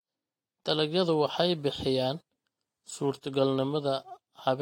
Dalagyadu waxay bixiyaan suurtogalnimada